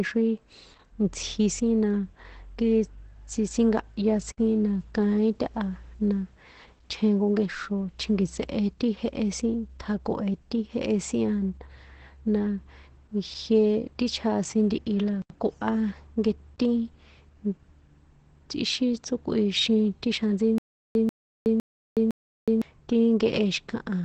nkexrin, itsji sin na kiii tsj tsjinkahya sin na kaín táha na, tjenko nkexro tjenki̱tsehe ti jehe ṭja̱ko̱he ti jehe sin a, na ijie ti chjasin ntihi la koha nketín, tsꞌixin tsókꞌuixin ti xjan ntsíntsi ti nkehe xi̱kaha